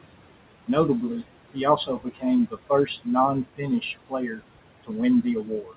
Notably, he also became the first non-Finnish player to win the award.